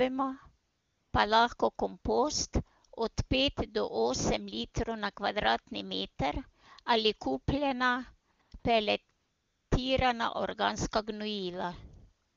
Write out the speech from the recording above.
pa lahko kompost, od pet do osem litrov na kvadratni meter, ali kupljena peletirana organska gnojila.